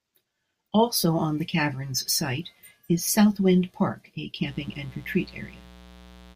Also on the cavern's site is "Southwind Park", a camping and retreat area.